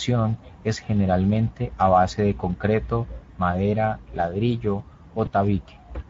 es generalmente a base de concreto, madera, ladrillo o tabique.